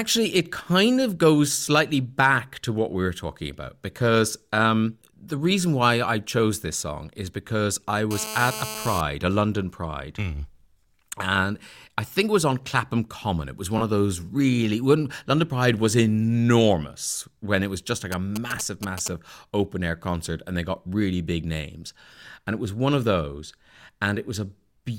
actually, it kind of goes slightly back to what we were talking about because um, the reason why I chose this song is because I was at a Pride, a London Pride, mm and I think it was on Clapham Common. It was one of those really when London Pride was enormous when it was just like a massive, massive open air concert, and they got really big names, and it was one of those, and it was a